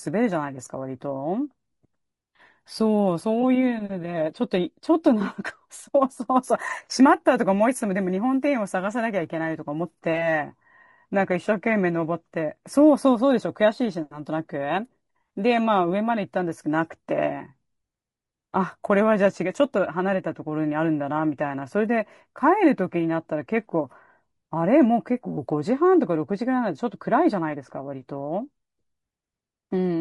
滑るじゃないですか、割と。そう、そういうので、ちょっとい、ちょっとなんか そうそうそう、しまったとか思いつつも、でも日本庭園を探さなきゃいけないとか思って、なんか一生懸命登って、そうそうそうでしょ、悔しいし、なんとなく。で、まあ上まで行ったんですけど、なくて。あ、これはじゃあ違う、ちょっと離れたところにあるんだな、みたいな。それで帰る時になったら結構、あれ、もう結構5時半とか6時ぐらいなんでちょっと暗いじゃないですか、割と。う